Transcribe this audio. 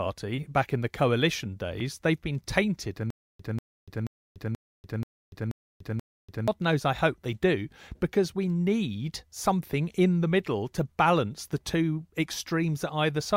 party back in the coalition days, they've been tainted and God knows I hope they do because we need something in the middle to balance the two extremes at either side.